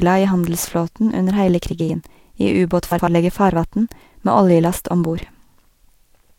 i handelsflåten under heile krigen, i ubåtfarlege farvatn, med oljelast om bord.